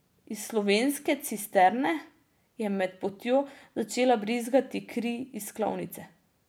Iz slovenske cisterne je med potjo začela brizgati kri iz klavnice.